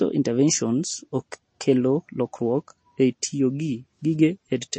interventions kelo lokruok ei tiyo gi gige Edtech